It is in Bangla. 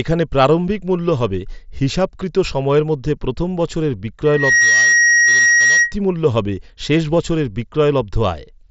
এখানে প্রারম্ভিক মূল্য হবে হিসাবকৃত সময়ের মধ্যে প্রথম বছরের বিক্রয়লব্ধ আয় এবং সমাপ্তি মূল্য হবে শেষ বছরের বিক্রয়লব্ধ আয়।